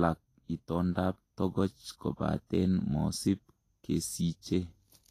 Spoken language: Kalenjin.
itondab tokoch kobaten mosib kesiche.